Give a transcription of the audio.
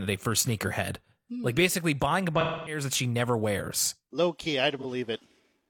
candidate for a sneakerhead. Hmm. Like basically buying a bunch that she never wears. Low key, I'd believe it.